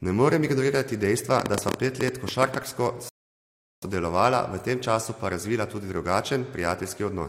Ne morem ignorirati dejstva, da sva pet let košarkarsko sodelovala, v tem času pa razvila tudi drugačen, prijateljski odnos.